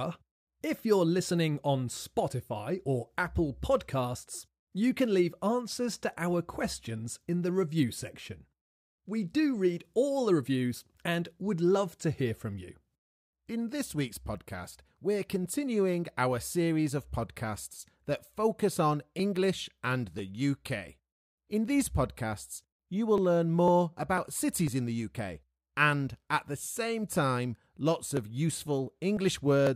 if you're listening on Spotify or Apple Podcasts, you can leave answers to our questions in the review section. We do read all the reviews and would love to hear from you. In this week's podcast, we're continuing our series of podcasts that focus on English and the UK. In these podcasts, you will learn more about cities in the UK and, at the same time, lots of useful English words